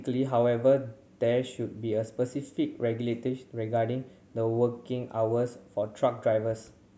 critically however there should be a specific regarding the working hours for truck drivers